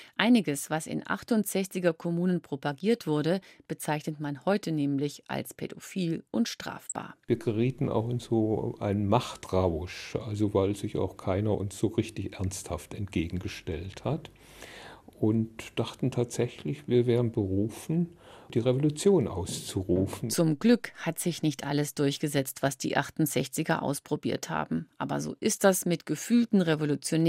Einiges, was in 68er Kommunen propagiert wurde, bezeichnet man heute nämlich als pädophil und strafbar. Wir gerieten auch in so einen Machtrausch, also weil sich auch keiner uns so richtig ernsthaft entgegengestellt hat und dachten tatsächlich, wir wären berufen, die Revolution auszurufen. Zum Glück hat sich nicht alles durchgesetzt, was die 68er ausprobiert haben. Aber so ist das mit gefühlten Revolutionären.